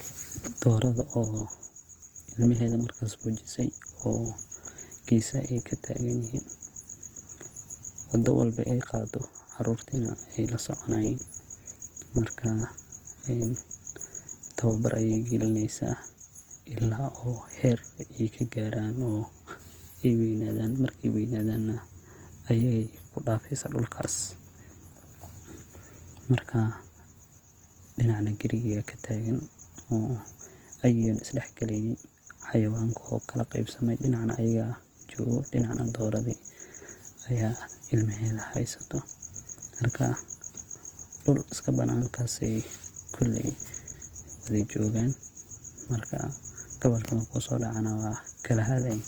Dooradha oo ilamaheda marka bajisey oo geesaha ey kataagan yihin wado walbo ey qado caruuti neh lasoconayin marka towbar ayeey galineysa ilaa uu heer ay kagaraan oo ey weynadhan marka ey weynadhan neh iyaga eyee kudafesa dulka marka dinaca neh garigi ayaa kataagan oo eyna isdaxgaleynin. Xayawaanki uu kalaqeybsame dinaca neh garigi ayaa joogo dinaca neh doorodhi ayaa ilmaheedhi haysato marka dul uskabanaankasi ayee jogaan marka gabalka marku sodaca neh wey kalaharayaan.